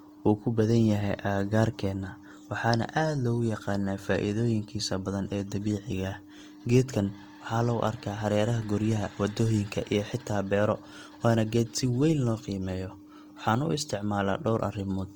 wuu ku badan yahay agagaarkeena, waxaana aad loogu yaqaannaa faa’iidooyinkiisa badan ee dabiiciga ah. Geedkan waxaa lagu arkaa hareeraha guryaha, waddooyinka, iyo xitaa beero, waana geed si weyn loo qiimeeyo. Waxaan u isticmaalaa dhowr arrimood.